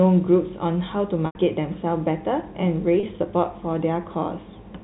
known groups on how to market them self better and raise support for their cause